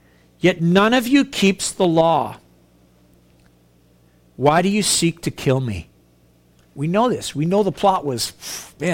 Yet none of you keeps the law. Why do you seek to kill me? We know this. We know the plot was, man,